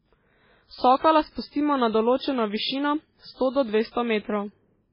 Sokola spustimo na določeno višino, sto do dvesto metrov.